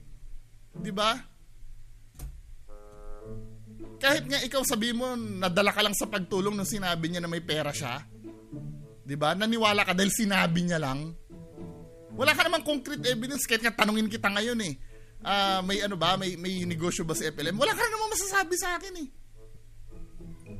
'Di ba? Kahit nga ikaw sabi mo nadala ka lang sa pagtulong nung sinabi niya na may pera siya. 'Di ba? Naniwala ka dahil sinabi niya lang. Wala ka namang concrete evidence kahit nga tanungin kita ngayon eh uh, may ano ba, may, may negosyo ba si FLM? Wala ka rin naman masasabi sa akin eh.